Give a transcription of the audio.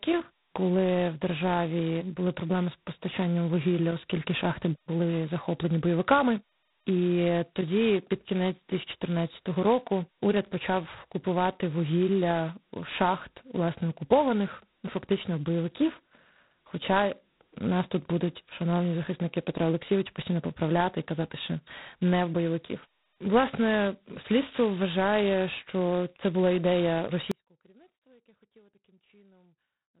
років, коли в державі були проблеми з постачанням вугілля, оскільки шахти були захоплені бойовиками. І тоді, під кінець 2014 року, уряд почав купувати вугілля шахт власне окупованих, ну, фактично бойовиків. Хоча нас тут будуть шановні захисники Петра Олексійович постійно поправляти і казати, що не в бойовиків. Власне, слідство вважає, що це була ідея російського